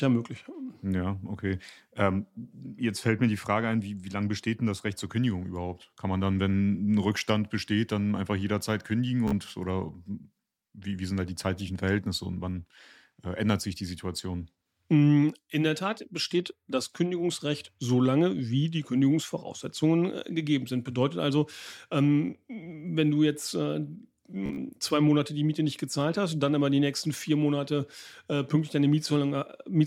sicher möglich. Ja, okay. Ähm, jetzt fällt mir die Frage ein, wie, wie lange besteht denn das Recht zur Kündigung überhaupt? Kann man dann, wenn ein Rückstand besteht, dann einfach jederzeit kündigen und oder wie, wie sind da die zeitlichen Verhältnisse und wann äh, ändert sich die Situation? Mm, in der Tat besteht das Kündigungsrecht so lange, wie die Kündigungsvoraussetzungen äh, gegeben sind. Bedeutet also, ähm, wenn du jetzt äh, zwei Monate die Miete nicht gezahlt hast und dann aber die nächsten vier Monate äh, pünktlich deine Mietzahlung, äh,